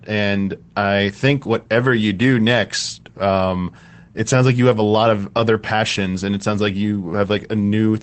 and I think whatever you do next, um, it sounds like you have a lot of other passions, and it sounds like you have like a new